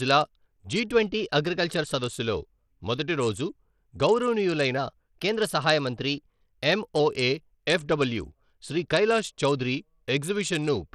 G twenty agriculture సదస్సులో మొదటి రోజు గౌరవనీయులైన కేంద్ర సహాయ మంత్రి, ఎంఒఏ ఎఫ్‌డబ్ల్యూ శ్రీ కైలాష్ చౌదరి ఎగ్జిబిషన్‌ను